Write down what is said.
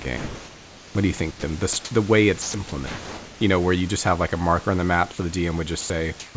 game? What do you think, Tim? The, the way it's implemented, you know, where you just have like a marker on the map, so the DM would just say,